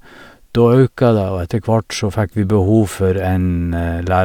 Da auka det, og etter hvert så fikk vi behov for en